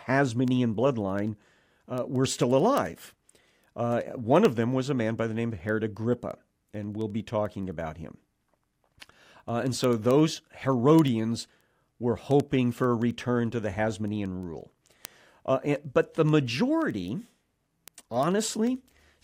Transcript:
Hasmonean bloodline uh, were still alive. Uh, one of them was a man by the name of Herod Agrippa, and we'll be talking about him. Uh, and so those Herodians were hoping for a return to the Hasmonean rule. Uh, and, eh, but the majority, honestly,